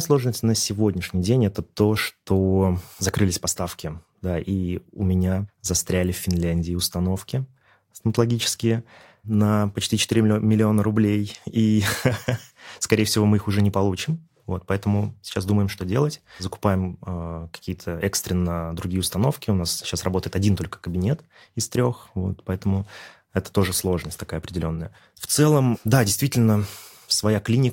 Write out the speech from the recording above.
сложность на сегодняшний день это то, что закрылись поставки, да, и у меня застряли в Финляндии установки стоматологические на почти 4 миллиона рублей, и, скорее всего, мы их уже не получим. Вот, поэтому сейчас думаем, что делать. Закупаем э, какие-то экстренно другие установки. У нас сейчас работает один только кабинет из трех, вот, поэтому это тоже сложность такая определенная. В целом, да, действительно, своя клиника